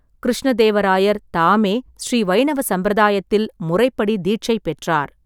கிருஷ்ண தேவராயர் தாமே ஸ்ரீ வைணவ சம்பிரதாயத்தில் முறைப்படி தீட்சை பெற்றார்.